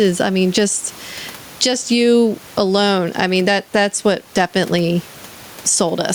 I mean just just you alone. I mean that that's what definitely sold